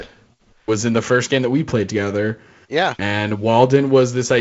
was in the first game that we played together yeah and walden was this